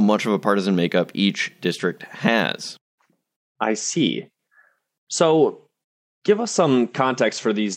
much of a partisan makeup each district has. I see. So, give us some context for these